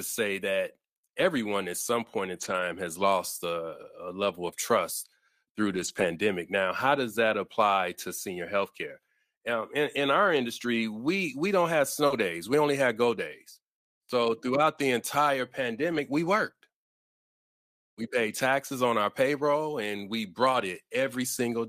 say that everyone at some point in time has lost a, a level of trust through this pandemic. Now, how does that apply to senior healthcare? Um, in, in our industry, we we don't have snow days. We only had go days. So throughout the entire pandemic, we worked. We paid taxes on our payroll and we brought it every single